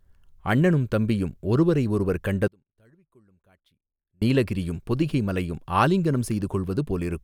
அண்ணனும் தம்பியும் ஒருவரையொருவர் கண்டதும் தழுவிக் கொள்ளும் காட்சி நீலகிரியும் பொதிகை மலையும் ஆலிங்கனம் செய்து கொள்வது போலிருக்கும்.